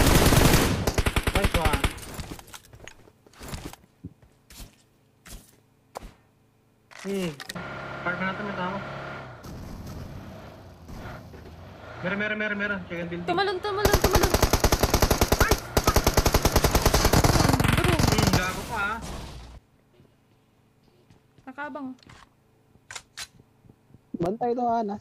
Nice one. Hmm. Park na natin, may tao. Meron, meron, meron, meron. Tumalon, tumalon, tumalon. Nakaabang. Bantay to ha, ah. nasa...